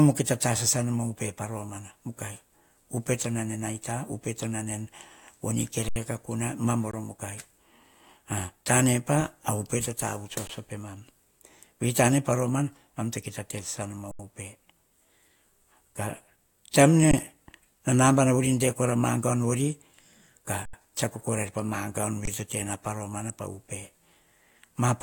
kita tasasa noma upe pa romana mukai. Upe to nane en aita nane en woni keriaka kunua mam, mam voro mukai. Tane pah ah upe to tavuts voso pemam vei tane pah roman, mam to kita tesasa noma upe. Ka taim ne na namba vuri de kora ma gaun vori, ka tsiako pore koh raim pah ma gaun veri toh tenor pa romana pah upe. Ma pa